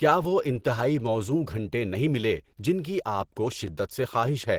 کیا وہ انتہائی موزوں گھنٹے نہیں ملے جن کی آپ کو شدت سے خواہش ہے؟